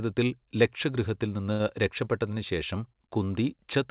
ലക്ഷഗൃഹത്തിൽ നിന്ന് രക്ഷപ്പെട്ടതിന് ശേഷം കുന്തി ഛത്